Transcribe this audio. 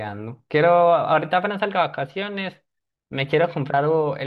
estudiando. Quiero, ahorita apenas salga de vacaciones, me quiero comprar o el